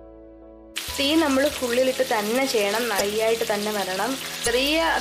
തീ നമ്മൾ ഫുള്ളിലിട്ട് തന്നെ ചെയ്യണം ഫ്രൈ ആയിട്ട് തന്നെ വരണം ചെറിയ